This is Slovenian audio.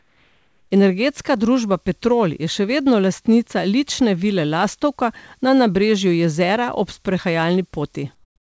Energetska družba Petrol je še vedno lastnica lične vile Lastovka na nabrežju jezera ob sprehajalni poti.